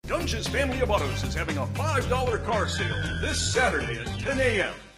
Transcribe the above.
Dunge's Family of Autos is having a $5 car sale this Saturday at 10 a.m.